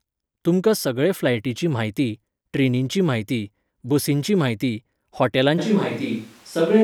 तुमकां सगळें फ्लायटींची म्हायती, ट्रेनींची म्हायती, बसींची म्हायती, हॉटेलांची म्हायती, सगळें